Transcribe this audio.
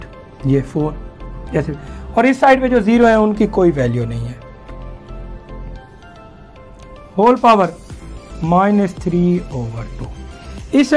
ये फोर जैसे और इस साइड पे जो ज़ीरो है उनकी कोई वैल्यू नहीं है whole power minus three over two इस